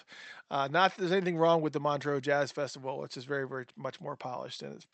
Uh, not that there's anything wrong with the Montreux Jazz Festival, which is very, very much more polished and it's